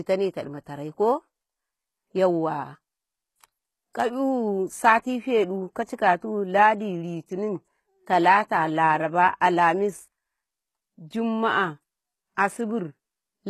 ditane tadma tare ko, yauwa ka“yu sati fedu kacikatu ladi, litinin, talata laraba, alamis, jumma'a, asibir,